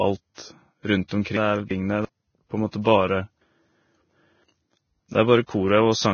alt rundt omrking deg, det er på en måte bare det er bare koret og